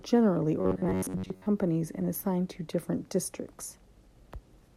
generally organized into companies and assigned to different districts.